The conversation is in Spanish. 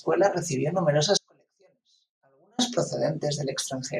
Escuela recibió numerosas procedentes del extranjero.